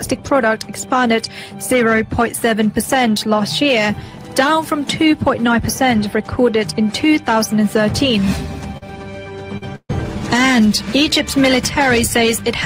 product expanded 0.7% last year down from 2.9% recorded in 2013. And Egypt's military says it has